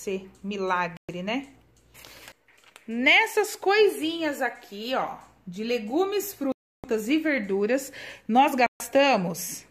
Milagre, né? Nessas coisinhas aqui, ó, de legumes, frutas e verduras, nós gastamos